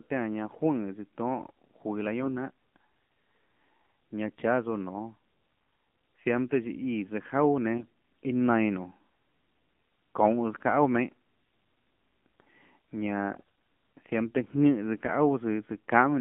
tiánã ñanã juønè chiâ tonhà juøå laã guiohà jnanhà ñanã cháâ tsouã nionê ziaã mønâ tóhå tsøã íã tsøã jauà nénâ iâ nainã nionê çounhà çaâ auà meinhà ñanã ziaã mønâ tøê ðùnhã tsøã çaã auà søã søã çanhâ